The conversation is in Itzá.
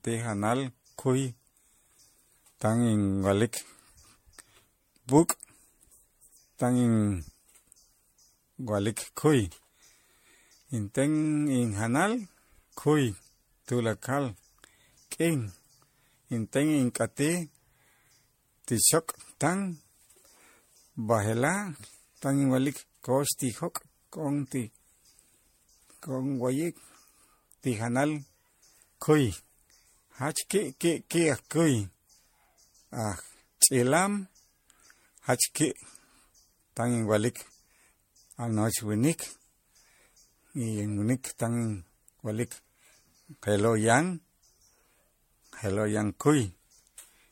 janal käy, tan inwa'lik b'äk', tan inwa'lik käy inten injanal käy, tulakal k'in inten ink'atij ti xok t'an, b'aje'laj tan inwa'lik ko'ox ti jok' ko'on ti ko'on wa'ye' ti janal käy jach ki'ki' ki' käy a' ch'ilam jach ki' tan inwa'lik a' nojoch winik y winik tan inwa'lik je'lo' yan je'lo' yan käy,